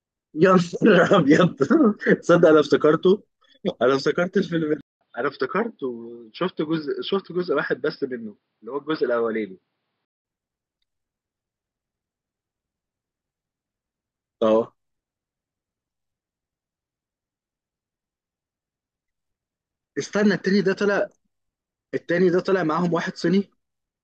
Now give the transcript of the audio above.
يا نهار ابيض تصدق انا افتكرته انا افتكرت الفيلم ده انا افتكرته شفت جزء شفت جزء واحد بس منه اللي هو الجزء الاولاني اه استنى التاني ده طلع التاني ده طلع معاهم واحد صيني